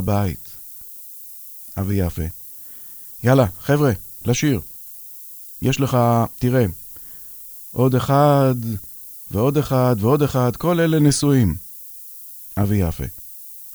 הבית. אבי יפה. יאללה, חבר'ה, לשיר. יש לך, תראה, עוד אחד ועוד אחד ועוד אחד, כל אלה נשואים. אבי יפה.